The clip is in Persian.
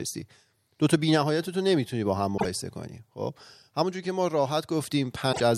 برسی دو تا بی نهایت تو نمیتونی با هم مقایسه کنی خب همونجور که ما راحت گفتیم پنج از